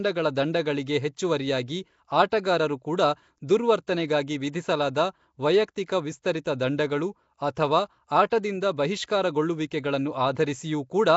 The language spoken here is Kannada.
ತಂಡಗಳ ದಂಡಗಳಿಗೆ ಹೆಚ್ಚುವರಿಯಾಗಿ ಆಟಗಾರರು ಕೂಡ ದುರ್ವರ್ತನೆಗಾಗಿ ವಿಧಿಸಲಾದ ವೈಯಕ್ತಿಕ ವಿಸ್ತರಿತ ದಂಡಗಳು ಅಥವಾ ಆಟದಿಂದ ಬಹಿಷ್ಕಾರಗೊಳ್ಳುವಿಕೆಗಳನ್ನು ಆಧರಿಸಿಯೂ ಕೂಡ